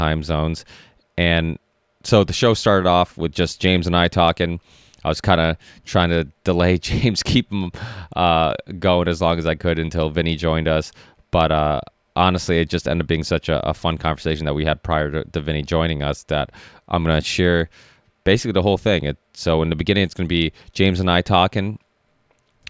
time zones. And so the show started off with just James and I talking. I was kind of trying to delay James, keep him uh, going as long as I could until Vinny joined us. But uh, honestly, it just ended up being such a, a fun conversation that we had prior to, to Vinny joining us that I'm going to share basically the whole thing. It, so in the beginning, it's going to be James and I talking,